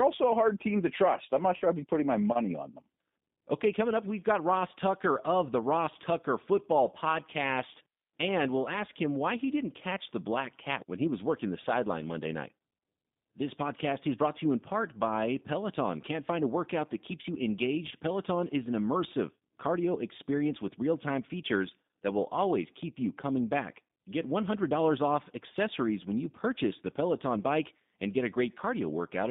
also a hard team to trust. I'm not sure I'd be putting my money on them. Okay, coming up, we've got Ross Tucker of the Ross Tucker Football Podcast, and we'll ask him why he didn't catch the black cat when he was working the sideline Monday night. This podcast is brought to you in part by Peloton. Can't find a workout that keeps you engaged? Peloton is an immersive cardio experience with real time features that will always keep you coming back. Get $100 off accessories when you purchase the Peloton bike and get a great cardio workout